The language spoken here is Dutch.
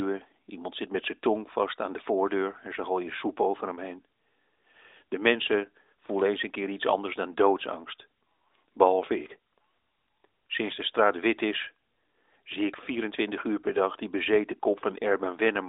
Iemand zit met zijn tong vast aan de voordeur en ze gooien soep over hem heen. De mensen voelen eens een keer iets anders dan doodsangst. Behalve ik. Sinds de straat wit is, zie ik 24 uur per dag die bezeten kop van Erben Wennemars